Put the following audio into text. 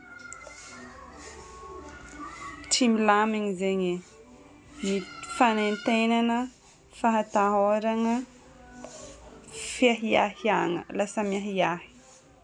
Tsy milamigna zegny e. Ny t- fanaintaignana, fahatahoragna, fiahiahiagna. Lasa miahiahy.